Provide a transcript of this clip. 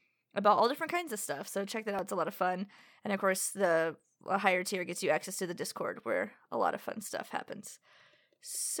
about all different kinds of stuff. So check that out; it's a lot of fun. And of course, the higher tier gets you access to the Discord, where a lot of fun stuff happens.